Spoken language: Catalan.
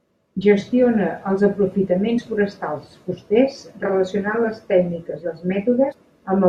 Gestiona els aprofitaments forestals fusters relacionant les tècniques i els mètodes amb